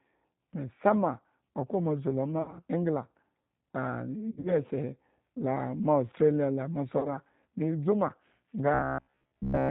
mai sama okhro moa zu lo ma england, and u. S. A laa moa ustrellia la mo sora me dzuma nga